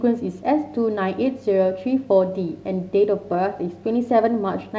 is S two nine eight zero three four D and date of birth is twenty seven March